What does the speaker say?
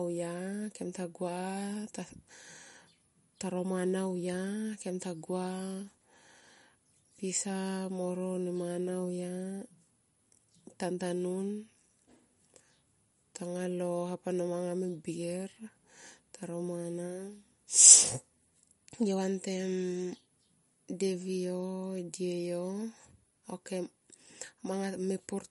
auya kem ta gua. Toro mana auya kem ta gua pisa mone ro mana auya tantanun tanga lo hap ano manga me bir taro mana. yo vantem devi yo, sieyo ok manga mepur